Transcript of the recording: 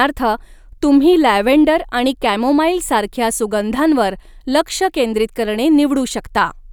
तुम्ही लॅव्हेंडर आणि कॅमोमाईल सारख्या सुगंधांवर लक्ष केंद्रित करणे निवडू शकता.